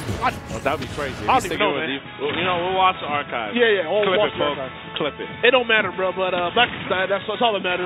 well, oh, that'd be crazy. I don't even know, man. The, you know, we'll watch the archives. Yeah, yeah. We'll Clip watch it, folks. Archive. Clip it. It don't matter, bro. But uh, Blackjack's died. That's, that's all that matters.